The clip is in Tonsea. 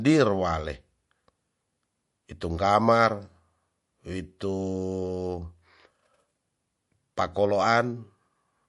kendir wale witungamar witung pakoloan.